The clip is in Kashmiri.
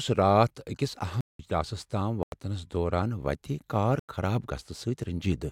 راتھ أکس اہم اجلاسس تام واتنس دوران وتہِ كار خراب گژھنہٕ سٕتۍ رنجیدٕہ ۔